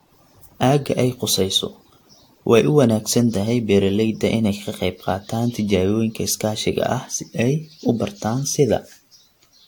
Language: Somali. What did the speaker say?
aagga ay khusayso. Way u wanaagsan tahay beeralayda inay ka qaybqaataan tijaabooyinka iskaashiga ah si ay u bartaan sida